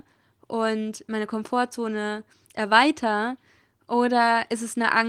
und meine Komfortzone erweitere? Oder ist es eine